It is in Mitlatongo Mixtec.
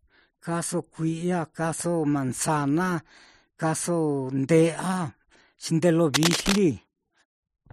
Kaaso kui'i á, kaaso manzana, kaaso nde'a xi nde lo vijli.